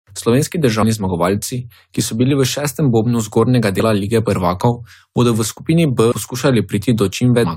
Slovenski državni pokalni zmagovalci, ki so bili v šestem bobnu zgornjega dela Lige prvakov, bodo v skupini B skušali priti do čim